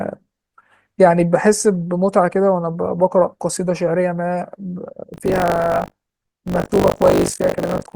يعني بحس بمتعة كده وأنا ب- بقرأ قصيدة شعرية ما فيها مكتوبة كويس فيها كلمات